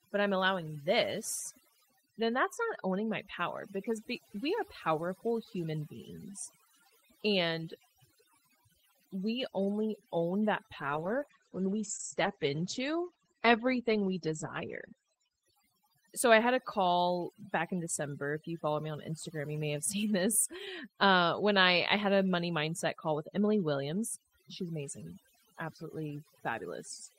but I'm allowing this, then that's not owning my power because be- we are powerful human beings. And we only own that power when we step into everything we desire. So I had a call back in December. If you follow me on Instagram, you may have seen this. Uh, when I I had a money mindset call with Emily Williams. She's amazing absolutely fabulous